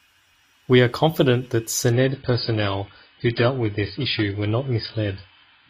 We are confident that Senedd personnel who dealt with this issue were not misled.